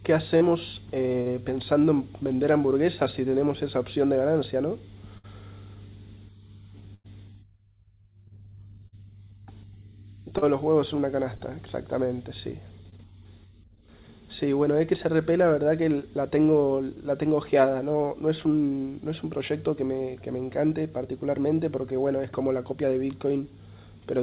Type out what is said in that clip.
¿Qué hacemos eh, pensando en vender hamburguesas si tenemos esa opción de ganancia, no? Todos los huevos en una canasta, exactamente, sí. Sí, bueno, XRP la verdad que la tengo, la tengo ojeada, no, no, es un, no es un proyecto que me, que me encante particularmente porque bueno, es como la copia de Bitcoin, pero